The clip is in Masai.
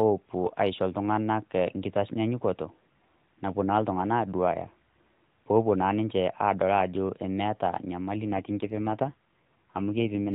oopuo aisho iltung'anak te enkitanyanyukoto, napuo naa iltung'ana aaduaya peeepuo naa ninche aadol ajo meata nyamali natii nkipimata, amu keipimi